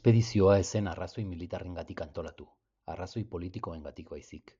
Espedizioa ez zen arrazoi militarrengatik antolatu, arrazoi politikoengatik baizik.